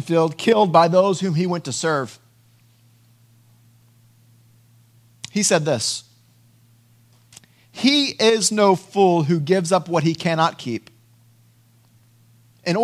field, killed by those whom he went to serve. He said this He is no fool who gives up what he cannot keep in